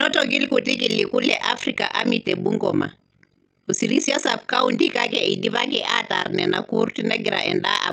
Enotoki irkuti kiliku le Afrika army te Bungoma , o sirisia sub countykake eidipaki aatarr nena kurt negira endaa